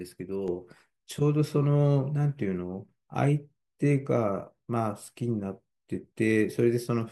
ですけど、ちょうどその、なんていうの、相手が、まあ、好きになってて、それでその